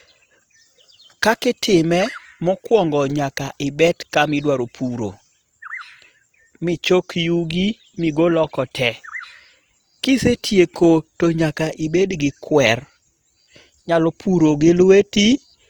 kakitime mokuongo' nyaka ibet kama idwaro puro, michok yugi ma igol oko te, kisetieko to nyaka ibed gi kwer, inyalo puro gi lweti